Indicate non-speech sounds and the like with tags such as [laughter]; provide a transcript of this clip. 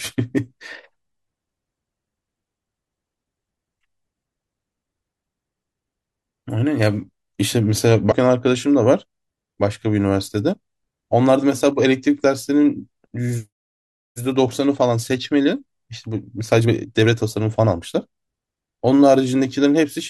[laughs] Aynen ya işte mesela okuyan arkadaşım da var. Başka bir üniversitede. Onlar mesela bu elektrik derslerinin yüzde doksanı falan seçmeli. İşte bu sadece bir devre tasarımı falan almışlar. Onun haricindekilerin hepsi